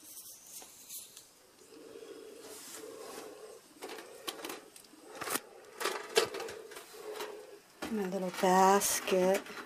My little basket.